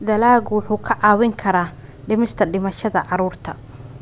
Dalaggu wuxuu kaa caawin karaa dhimista dhimashada carruurta.